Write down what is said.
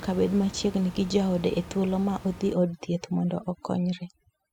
bed machiegni gi jaode e thuolo ma odhi od thieth mondo okonyre.